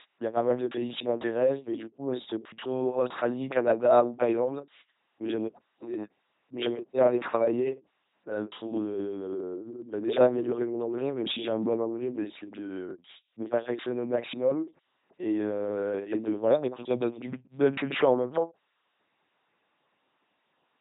Il y a pas mal de pays qui m'intéressent, mais du coup, ouais, ce serait plutôt Australie, Canada ou Thaïlande où j'aimerais où j'aimerais bien aller travailler euh, pour euh, bah, déjà améliorer mon anglais, même si j'ai un bon anglais, bah, c'est de me perfectionner au maximum et, euh, et de voilà, découvrir d'autres d'autres cultures en même temps.